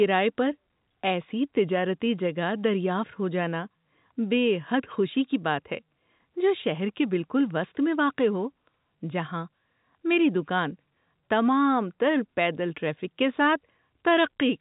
کرایے پر ایسی تجارتی جگہ دریافت ہو جانا بے حد خوشی کی بات ہے جو شہر کے بالکل وسط میں واقع ہو، جہاں میری دکان تمام تر پیدل ٹریفک کے ساتھ ترقی